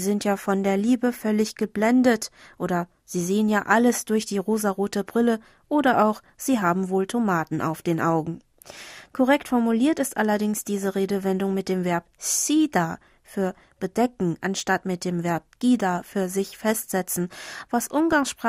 sind ja von der Liebe völlig geblendet oder Sie sehen ja alles durch die rosarote Brille oder auch Sie haben wohl Tomaten auf den Augen. Korrekt formuliert ist allerdings diese Redewendung mit dem Verb sida für bedecken anstatt mit dem Verb gida für sich festsetzen, was umgangssprachlich